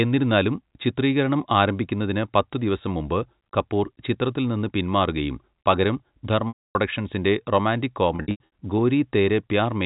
എന്നിരുന്നാലും, ചിത്രീകരണം ആരംഭിക്കുന്നതിന് പത്ത് ദിവസം മുമ്പ് കപൂർ ചിത്രത്തിൽ നിന്ന് പിന്മാറുകയും പകരം ധർമ്മ പ്രൊഡക്ഷൻസിന്റെ റൊമാന്റിക് കോമഡി ഗോരി തേരേ പ്യാർ